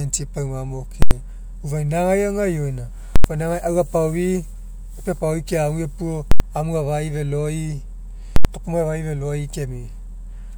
Echangei paumamo ke ufainagai aga ioina ufainagai au apui papiau apaoi keague puo amu afai feloi. Kapa maoai afai feloi amia